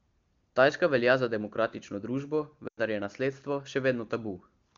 Tajska velja za demokratično družbo, vendar je nasledstvo še vedno tabu.